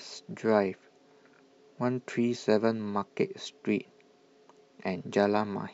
Drive one three seven Market Street and Jalan